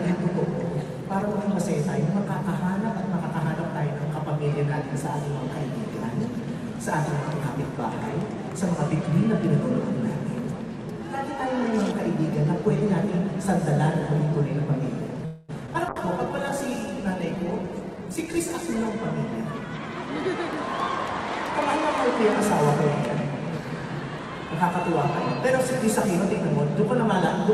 totoo, para kung masaya tayo, makakahanap at makakahanap tayo ng kapamilya natin sa ating mga kaibigan, sa ating mga kapitbahay, sa mga bituin na pinagulungan natin. Lagi tayo may mga kaibigan na pwede natin sandalan at tuloy ng pamilya. Para ako, pag wala si nanay ko, si Chris ang ng pamilya. Kamahal na kayo yung asawa ko yan. Nakakatuwa kayo. Pero si Chris Aquino, tingnan mo, doon ko na malang, doon